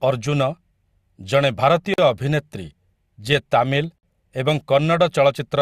ଅର୍ଜୁନ, ଜଣେ ଭାରତୀୟ ଅଭିନେତ୍ରୀ ଯିଏ ତାମିଲ ଏବଂ କନ୍ନଡ଼ ଚଳଚ୍ଚିତ୍ରରେ